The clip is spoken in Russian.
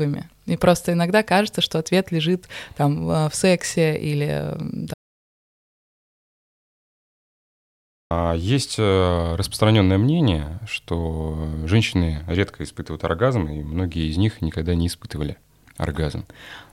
И просто иногда кажется, что ответ лежит там в сексе или там А, есть э, распространенное мнение, что женщины редко испытывают оргазм, и многие из них никогда не испытывали оргазм.